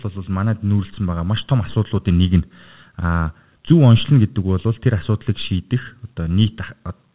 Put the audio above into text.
бол манад нүүрлсэн байгаа маш том асуудлуудын нэг нь зөв онцлно гэдэг бол тэр асуудлыг шийдэх одоо нийт